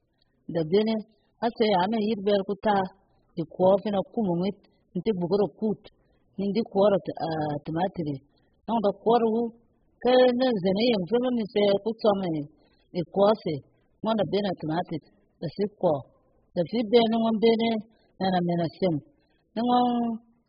da bene. Ase yame iyit bet kuta akↄↄ fi nda kumung yit, in te gbuk yit akuut ni in di kↄↄt a timatit e nↄng da kↄↄt iwu. Kɛ ni zen iyeng fɛ ba mi sɛ kutsↄm ikↄↄse ngↄn da be na timatit da tsi kↄ. Dafi bɛ ni ngↄn bene nɛ name naseng ni ngↄn